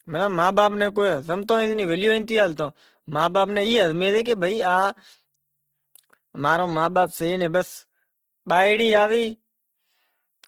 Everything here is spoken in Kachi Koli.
تو ما با ناں ہمزتو نتھی کا ویلو نتھی۔ ما با ناں ای ہمزے کہ ماں نو مائٹ سے بائڑی آئی